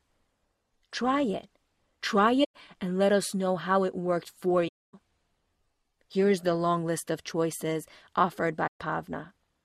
Try it. Try it and let us know how it worked for you. Here's the long list of choices offered by Pavna